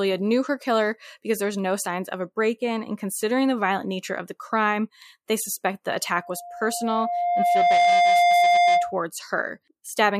knew her killer because there's no signs of a break in, and considering the violent nature of the crime, they suspect the attack was personal and fueled by anger specifically towards her. Stabbing